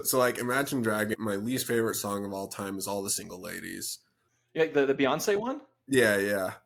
So like Imagine Dragons, my least favorite song of all time is All the Single Ladies. Yeah, the the Beyonce one. Yeah, yeah.